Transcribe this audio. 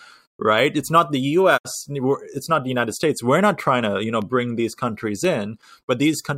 right it's not the us it's not the united states we're not trying to you know bring these countries in but these